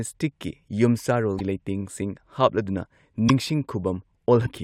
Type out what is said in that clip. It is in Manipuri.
ꯍꯦꯂꯦꯅꯤꯁꯇꯤꯛꯀꯤ ꯌꯨꯝꯁꯥꯔꯣꯜꯒꯤ ꯂꯩꯇꯦꯡꯁꯤꯡ ꯍꯥꯞꯂꯗꯨꯅ ꯅꯤꯡꯁꯤꯡ ꯈꯨꯕꯝ ꯑꯣꯜꯍꯟꯈꯤ꯫